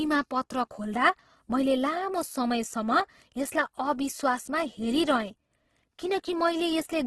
बिमा पत्र खोल्दा, मैले लामो समयसम्म यसलाई अविश्वासमा हेरिरहेँ किनकि मैले यसले